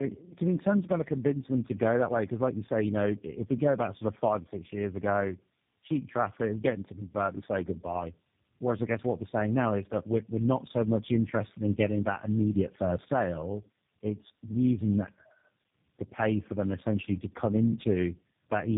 in terms of kind of convincing them to go that way, because like you say, you know, if we go back sort of five or six years ago, cheap traffic, we get them to convert, we say goodbye. Whereas I guess what we're saying now is that we're, we're not so much interested in getting that immediate first sale. It's using that to pay for them essentially to come into that